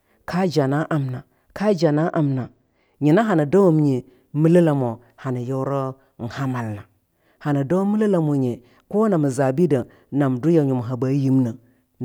kaa ja na amna kaa ja aa amna nyina kani dawum nyi milelamo hani yurin hamalna ani daumilelamunye nama abi dah nam du ya nyuma ha baa yimne